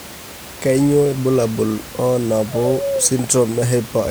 Kainyio irbulabul onaapuku esindirom eHyper